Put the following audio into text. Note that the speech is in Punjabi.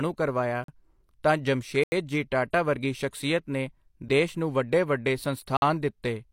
ਜਾਣੂ ਕਰਵਾਇਆ ਤਾਂ ਜਮਸ਼ੇਦ ਜੀ ਟਾਟਾ ਵਰਗੀ ਸ਼ਖਸੀਅਤ ਨੇ ਦੇਸ਼ ਨੂੰ ਵੱਡੇ ਵੱਡੇ ਸੰਸਥਾਨ ਦਿੱਤੇ।